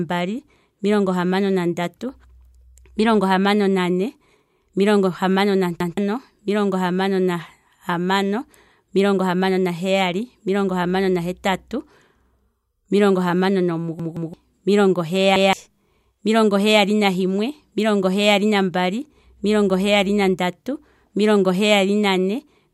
nambali, omilongo hamano nandatu, omilongo hamano nane, omilongo hamano nantano, omilongo hamano nahamano, omilongo hamano naheyali, omilongo hamano nahetatu, omilongo hamano nomugoyi, omilongo heyali, omilongo heyali nahimwe, omilongo heyali nambali, omilongo heyali nandatu, omilongo heyali nane,